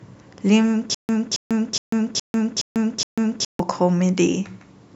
Lim Kim Olcomendy